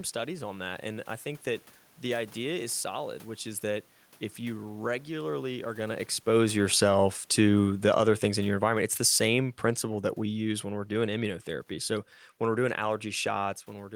studies on that, and I think that the idea is solid, which is that if you regularly are going to expose yourself to the other things in your environment, it's the same principle that we use when we're doing immunotherapy. So when we're doing allergy shots, when we're